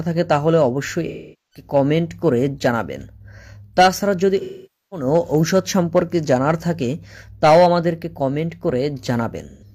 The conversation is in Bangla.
থাকে তাহলে অবশ্যই কমেন্ট করে জানাবেন তাছাড়া যদি ঔষধ সম্পর্কে জানার থাকে তাও আমাদেরকে কমেন্ট করে জানাবেন